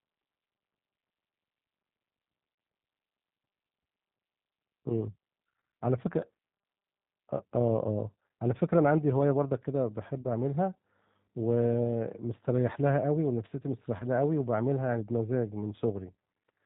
امم على فكرة اه اه آه. على فكرة انا عندي هواية برضك كده بحب اعملها ومستريح لها قوي ونفسيتي مستريح لها قوي وبعملها يعني بمزاج من صغري